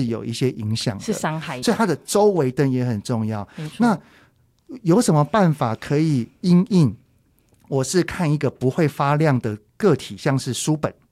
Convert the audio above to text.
有一些影响，是伤害。所以它的周围灯也很重要。那有什么办法可以因应？我是看一个不会发亮的个体，像是书本。